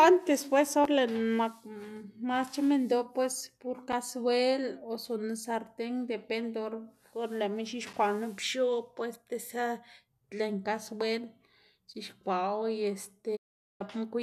antes pues or lëꞌná nakná masc̲h̲e minndoꞌ pues pur kasuel o sunu sarten depende or or lëꞌma ix̱uxkwaꞌ nup x̱oꞌb lën kasuel c̲h̲uxkwaꞌwu y este c̲h̲apma